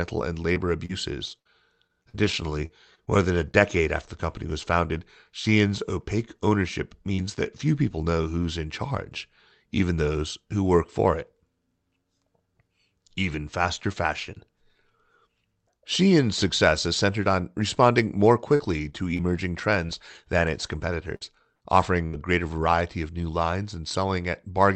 and labor abuses. Additionally, more than a decade after the company was founded, Shein's opaque ownership means that few people know who's in charge, even those who work for it. Even faster fashion. Shein's success is centered on responding more quickly to emerging trends than its competitors, offering a greater variety of new lines and selling at bargain